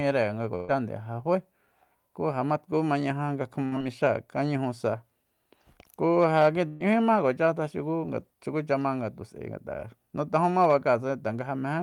nga kuachande ja faé ku ja matku ma ñaja nga kjuma mixáa kañuju sa ku ja nguite 'ñujima kuacha tsa xuku- xukucha ma nga tu s'ae nutojonma bakáa tsakae tanga ja mejémejé